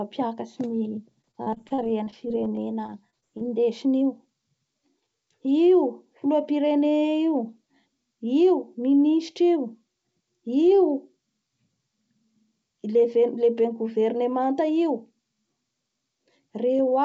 mampiakatsy ny arikarean'ny firenena indesiny io. Io filoham-pirene io, io minisitry io, io leve-lehiben'ny governementa io, ireo